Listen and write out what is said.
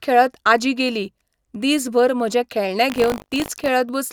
खेळत आजी गेली, दीस भर म्हजें खेळणें घेवन तीच खेळत बसली!